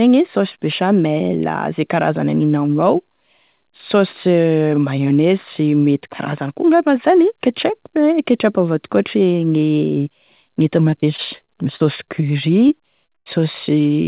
igny e, saosy béchamel a, zay karazany aniny amignao, saosy mayonnaise mety karazany koa angamba zany, ketchup, ketchup avao atokotry gne gne tomatesy, saosy curry, saosy